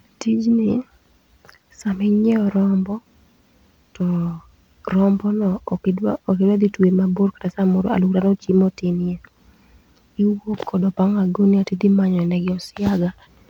Tijni sama inyiew rombo to rombo no okidwa dhi tweye mabor kata samoro aluora chiemo tinie, iwuok kod opanga gi gunia tidhi manyo negi osiaga